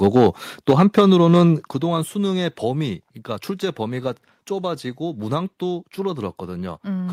거고 또 한편으로는 그동안 수능의 범위, 그러니까 출제 범위가 좁아지고 문항도 줄어들었거든요. 음.